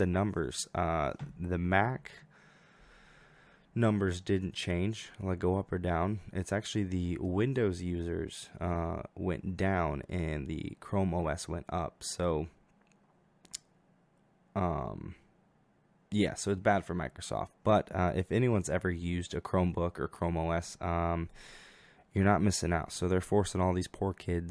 the numbers, uh, the Mac numbers didn't change, like go up or down. It's actually the Windows users uh, went down and the Chrome OS went up. So, um, yeah, so it's bad for Microsoft. But uh, if anyone's ever used a Chromebook or Chrome OS, um, you're not missing out. So they're forcing all these poor kids